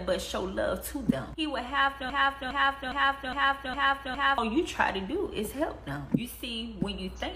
but show love to them. He will have them you try to do is help them. You see, when you think